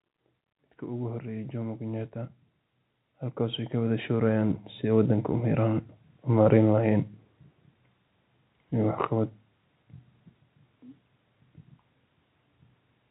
midki ugu horaysay, jomo keenyataa halkaso UGA Wala shoorayan danga u marayni wa in waxqabaat .